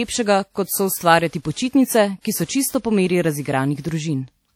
lepšega kot soustvarjati počitnice, ki so čisto po meri razigranih družin.